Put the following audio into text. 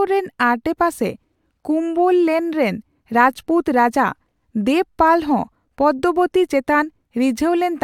ᱨᱮᱱ ᱟᱰᱮᱯᱟᱥᱮ ᱠᱩᱢᱣᱚᱞᱱᱮᱞ ᱨᱮᱱ ᱨᱟᱡᱯᱩᱛ ᱨᱟᱡᱟ ᱫᱮᱵᱯᱟᱞ ᱦᱚ ᱯᱚᱫᱫᱚᱵᱚᱛᱤ ᱪᱮᱛᱟᱱ ᱨᱤᱡᱦᱟᱹᱞᱮᱱ